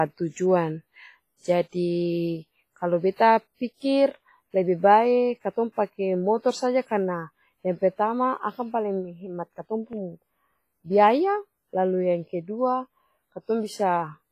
tujuan. Jadi kalu beta pikir lebebae katong pake motor saja karna yang pertama akang paleng menghemat katong pung biaya lalu yang kedua katong bisa